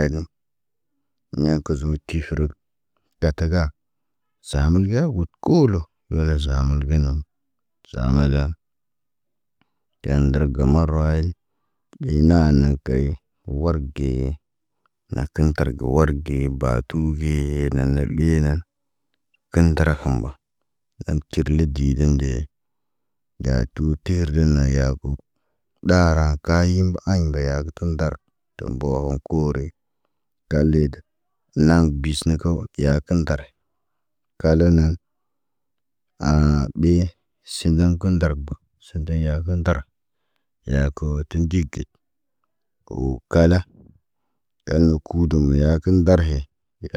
ɲe kəzemu tifərək, dataga. Saaməl ge got kuulu, wala zamul ge nam, zamel. Teyandərga marawaayit ɓena na key wor ge. Na kən targa wor ge batu ge na nə ɓenan. Kən ndəra humba, an tir lede inde, yatu terde na yaaku. Ɗara kayimba ay mba yagə tundar. Tombo oŋg kure, kalidə. Naŋg bisna kow yakəndare. Kalənə hesitation, ɓe sindan kə ndargə sindan yakə ndara. Yaa ku ti ndik ge, wo kala, kan mə kudum yakə ndar he. I